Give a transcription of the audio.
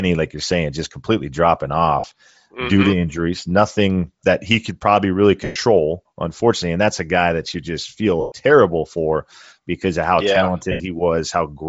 like you're saying, just completely dropping off mm-hmm. due to mm-hmm. injuries. Nothing that he could probably really control, unfortunately. And that's a guy that you just feel terrible for because of how yeah. talented he was, how